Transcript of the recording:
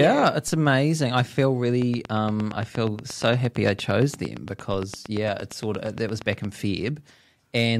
yeah. it's amazing. I feel really, um, I feel so happy I chose them because, yeah, it's sort of, that was back in Feb. And